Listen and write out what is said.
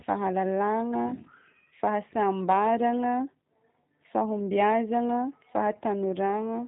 fahalalagna, fahasambaragna, fahombiazagna, fahatanoragna,